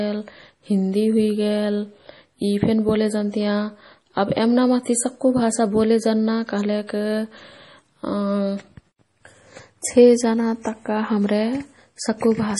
हिन्दी हुइगेल यी फेन बोले जन्तियाँ। अब येम्ना मह्ती सक्कु भाषा बोले जन्ना कह्लेक ६ जना तक्का हमरे सक्कु भाषा